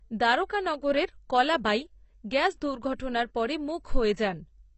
দ্বারকানগরের, Kala Bai, gas দুর্ঘটনার পরে মূক হয়ে যান